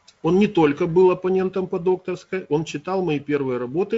Он не только был оппонентом по докторской, он читал мои первые работы